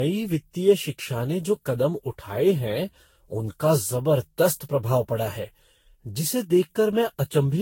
नई वित्तीय शिक्षा ने जो कदम उठाए हैं, उनका ज़बरदस्त प्रभाव पड़ा है जिसे देख कर मैं अचंभे